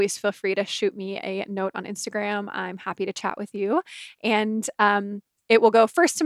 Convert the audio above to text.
always, feel free to shoot me a note on Instagram. I'm happy to chat with you. And um, it will go first to